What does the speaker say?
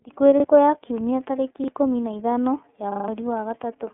thĩkũ ĩrĩkũ ya kĩumĩa tarĩkĩ ikumi na ithano ya mwerĩ wa gatatu